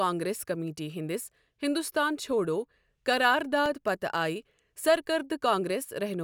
Congress committee ہندِس ہندوستان چھوڑو قراردادٕ پتہٕ آیہِ سركردٕ كانگریس رہنٗما